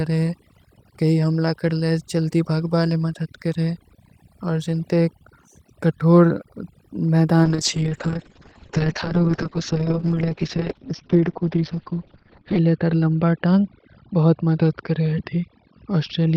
କରେଂ। କହୀ ହମଲା କର ଲେ ଜଲ୍ଦୀ ଭାଗ ବାଲେ ମଦଦ କରେଂ। ଔର ଜିନ ତେ କଠୋର ମୈଧାନ ଅଚ୍ଛୀ ହୈ ଥାର ତର ଥାରୋଂ ଭୀ ତକ ସହଯୋଗ ମିଲେ କିସେ ସ୍ପୀଡ କୁଜୀ ସକୂ। ହେଲେ ତର ଲଂବା ଟାଂଗ ବହୁତ ମଦଦ କରେଂ ଥୀ ଅଶ୍ଟ୍ରେଲିଯା